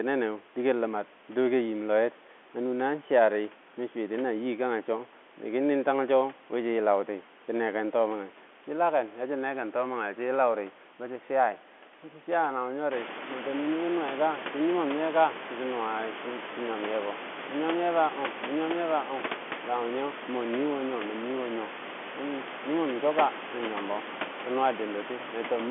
chinene diker limer, diker yim luweh, miki nuneh an chiya ri min suti na yi kageso diki nin tang so wi shi yilau ti, cho negen tomage, chin yilagen yachi negen toma geh chin yilau ri, bo chi fiyayeh bo chi fiyah re miki nune ki nui ka, chin yimom yeh ka kichinuwa chi yom yebo, mun yom yeba o mun yom yeba o lana wunyeu min yiwoyo yo min yiwo yoh chin yimom choka, chi yombo chi nur dentoti, to